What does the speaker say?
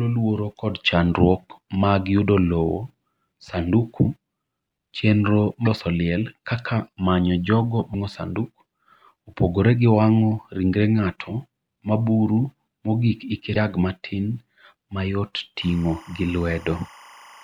luoro kod chandruok mag yudo lowo, sanduku, chenro loso liel, kaka manyo jogo ting’o sanduk, opogore gi wang'o ringre ng’ato ma buru mogik iketo jag matin ma yot ting’o gi lwedo.